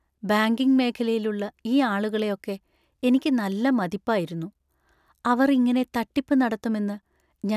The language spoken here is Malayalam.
ബാങ്കിംഗ് മേഖലയിലുള്ള ഈ ആളുകളെ ഒക്കെ എനിക്ക് നല്ല മതിപ്പായിരുന്നു; അവർ ഇങ്ങനെ തട്ടിപ്പ് നടത്തും എന്ന്